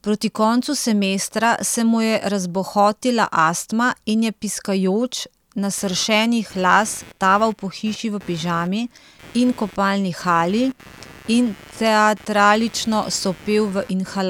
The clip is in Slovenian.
Proti koncu semestra se mu je razbohotila astma in je piskajoč, nasršenih las, taval po hiši v pižami in kopalni halji in teatralično sopel v